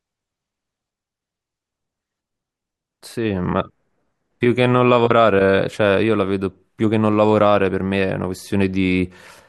Sì, ma Più che non lavorare, cioè io la vedo più che non lavorare per me è una questione di